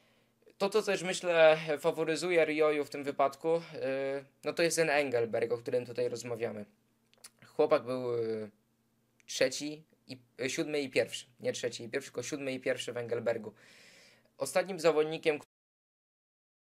To, co też myślę faworyzuje Rioju w tym wypadku, yy, no to jest ten Engelberg, o którym tutaj rozmawiamy. Chłopak był yy, trzeci, i, yy, siódmy i pierwszy. Nie trzeci i pierwszy, tylko siódmy i pierwszy w Engelbergu. Ostatnim zawodnikiem, który wygrał w Engelbergu